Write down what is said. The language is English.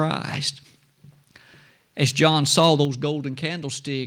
Christ as John saw those golden candlesticks,